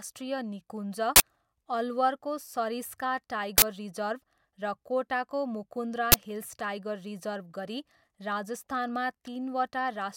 राष्ट्रिय निकुञ्ज, अलवरको सरिस्का टाइगर रिजर्भ र कोटाको मुकुन्द्रा हिल्स टाइगर रिजर्भ गरी राजस्थानमा तिनवटा